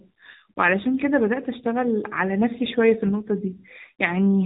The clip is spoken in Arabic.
وعلشان كده بدأت أشتغل على نفسي شوية في النقطة دي يعني